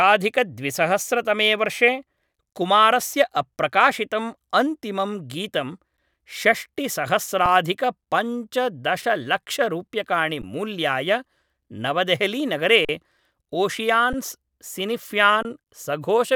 द्वादशाधिकद्विसहस्रतमे वर्षे, कुमारस्य अप्रकाशितम् अन्तिमं गीतं षष्टिसहस्राधिकपञ्चदशलक्षरूप्यकाणि मूल्याय नवदेहलिनगरे ओशियान्स् सिनिफ्यान्